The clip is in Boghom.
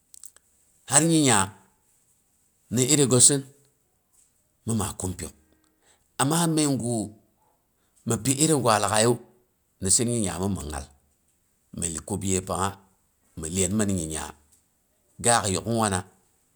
kar nyingnya, ni irigosin mi maa kum pyok, amma məigu mi pi iri gwa lag'aigu ni sim nyingnya ni mi ngal, mi kab yepangnga mi lyen min nyingnya. Gaak yok'ung wana